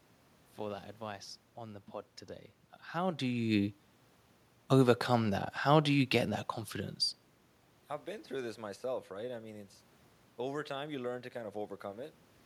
for that advice on the pod today. How do you overcome that? How do you get that confidence? I've been through this myself, right? I mean, it's over time you learn to kind of overcome it.